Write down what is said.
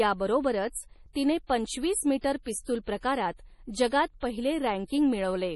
याबरोबरच तिने पंचवीस मीटर पिस्तूल प्रकारात जगात पहिले रँकिंग मिळवले.